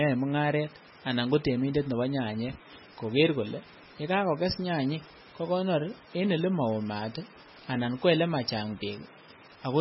neyoee mung'aret anan kotemindet neboo nyanyiik kokeer kolee yekakokes nyanyiik kokonor en elemowoo maat anan ko elemachang beek ako